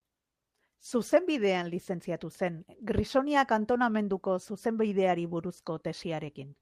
Zuzenbidean lizentziatu zen, Grisonia kantonamenduko zuzenbideari buruzko tesiarekin.